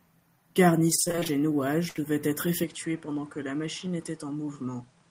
Garnissage et nouage devaient être effectués pendant que la machine était en mouvement.